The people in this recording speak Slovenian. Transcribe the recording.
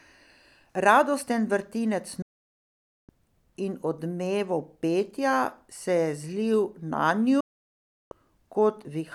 Radosten vrtinec in odmevov petja se je zlil nanju kot